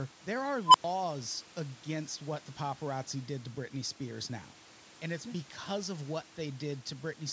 there are laws against what the paparazzi did to Britney Spears now. And it's yeah. because of what they did to Britney